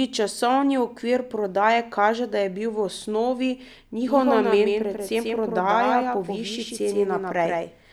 časovni okvir prodaje kaže, da je bil v osnovi njihov namen predvsem prodaja po višji ceni naprej.